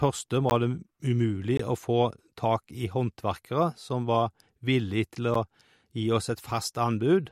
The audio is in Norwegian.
første var det m umulig å få tak i håndverkere som var villig til å gi oss et fast anbud.